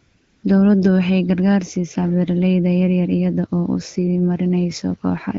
Dawladdu waxay gargaar siisaa beeralayda yaryar iyada oo u sii marinaysa kooxo